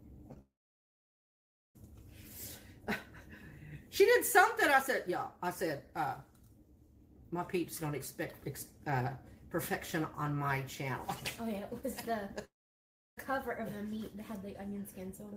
She did something. I said, y'all, I said, uh, my peeps don't expect uh, perfection on my channel. Oh yeah, it was the cover of the meat that had the onion skin, so it